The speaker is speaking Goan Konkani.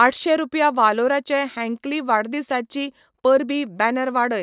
आठशे रुपया वालोराचे हँकली वाडदिसाचीं परबीं बॅनर वाडय.